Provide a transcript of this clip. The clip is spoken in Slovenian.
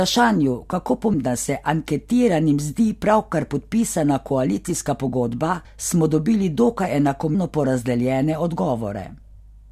vprašanju, kako pomembna se anketiranim zdi pravkar podpisana koalicijska pogodba, smo dobili dokaj enakomerno porazdeljene odgovore.